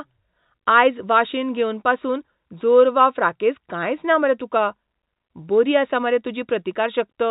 आयज वाशीन घेवन पासून जोर वा फ्राकेझ कांयच ना मरे तुका. बरी आसा मरे तुजी प्रतिकारशक्त!